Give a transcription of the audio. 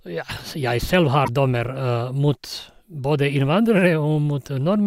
Ja, så jeg selv har fordommer mot både innvandrere og mot nordmenn.